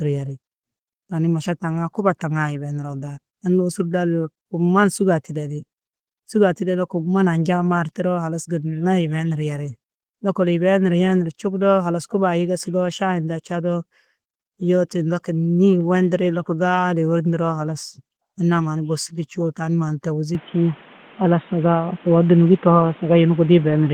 yeri. Tani maša taŋaã kuba taŋã yibenuroo daaru. Anna ôsurda lidoo, kummaã sûgu-ã tidedi. Sûgu-ã tidedoo kummanu anja-ã maaru tiroo halas gunna yibenuru yeri. Lôko yibenuru yenuru čubudoo halas kuba-ã yigisudoo šahi hundã čadoo yoo tunda kînnii wendiri. Lôko gaali wenduroo halas anna-ã mannu bosidi čûo, tani mannu tobuzi tîyi halas saga wô dûnogi tohoo saga yunu gudi yibenuru